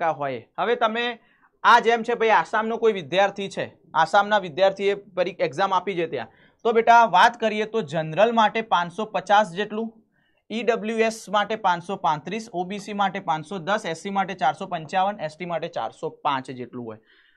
હોય હવે તમે આ જેમ છે ભાઈ આસામનો કોઈ વિદ્યાર્થી છે આસામના વિદ્યાર્થીએ પરી એક્ઝામ આપી છે ત્યાં તો બેટા વાત કરીએ તો જનરલ માટે પાંચસો જેટલું ઈડબ્લ્યુએસ માટે પાંચસો પાંત્રીસ ઓબીસી માટે પાંચસો દસ એસસી માટે ચારસો પંચાવન એસટી માટે ચારસો પાંચ જેટલું હોય